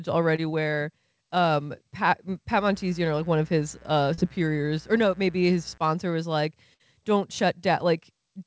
already where um, Pat Pat Montes, you know, like one of his uh, superiors, or no, maybe his sponsor was like, "Don't shut down." Like